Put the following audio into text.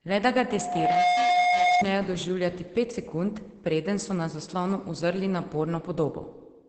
Le da ga testiranci začnejo doživljati pet sekund, preden so na zaslonu uzrli naporno podobo!